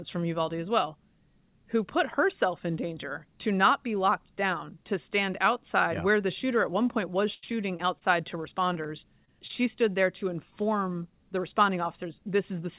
from Uvalde as well who put herself in danger to not be locked down, to stand outside yeah. where the shooter at one point was shooting outside to responders. She stood there to inform the responding officers this is the